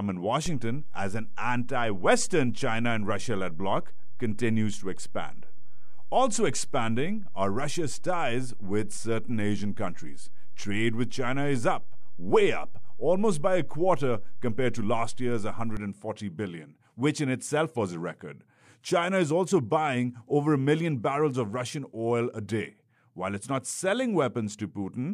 in Washington as an anti Western China and Russia led bloc continues to expand. Also expanding are Russia's ties with certain Asian countries. Trade with China is up, way up, almost by a quarter compared to last year's 140 billion, which in itself was a record. China is also buying over a million barrels of Russian oil a day. While it's not selling weapons to Putin,